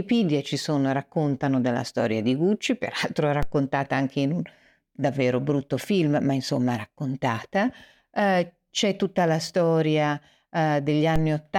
Wikipedia ci sono, raccontano della storia di Gucci, peraltro raccontata anche in un davvero brutto film, ma insomma raccontata. Eh, c'è tutta la storia eh, degli anni